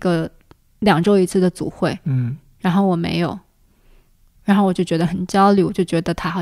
个两周一次的组会，嗯，然后我没有，然后我就觉得很焦虑，我就觉得他好